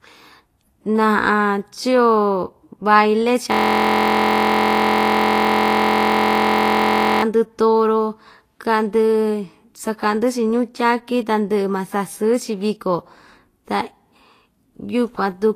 na na chio baile cha'an ka'ndɨ toro ka'ndɨ saka'ndɨ‑chi ñu'u tyaki tandɨ'ɨ ma sa'a sɨɨ‑chi viko ta yukuan tuku